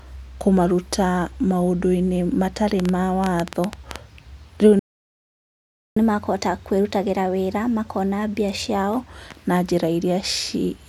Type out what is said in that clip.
kumaruta maũndũ mangĩ matarĩ ma watho, rĩu nĩ makũhota kwĩrutĩra wĩra na makona mbia ciao na njĩra iria